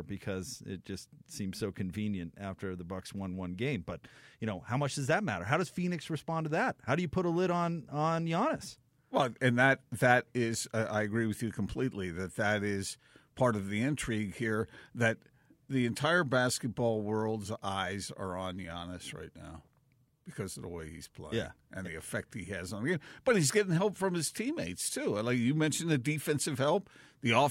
because it just seems so convenient after the Bucks won one game. But you know, how much does that matter? How does Phoenix respond to that? How do you put a lid on on Giannis? Well, and that that is, uh, I agree with you completely. That that is part of the intrigue here. That the entire basketball world's eyes are on Giannis right now because of the way he's playing yeah. and the effect he has on the game. But he's getting help from his teammates too. Like you mentioned, the defensive help, the